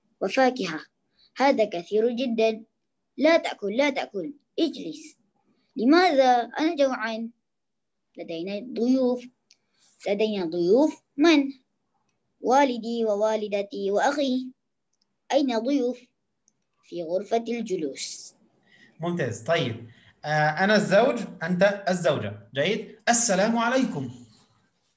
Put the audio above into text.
وفاكهة هذا كثير جدا لا تأكل لا تأكل اجلس لماذا أنا جوعان لدينا ضيوف لدينا ضيوف من والدي ووالدتي وأخي أين ضيوف في غرفة الجلوس ممتاز طيب آه، أنا الزوج أنت الزوجة جيد السلام عليكم